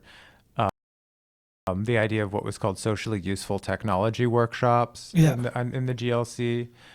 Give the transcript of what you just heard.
um, the idea of what was called socially useful technology workshops yeah. in, the, um, in the GLC,